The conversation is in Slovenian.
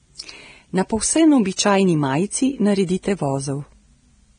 Na povsem običajni majici naredite vozel.